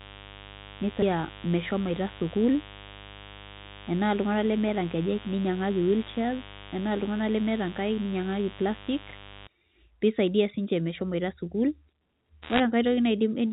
meshomoita sukuul enaa iltunganak lemeeta nkejek ninyiang'aki wheel chairs enaa iltunganak lemeeta nkaik no ninyiang'aki plastic pee isaidia siinche meshomoita sukuul ore enkai toki enkai toki naidim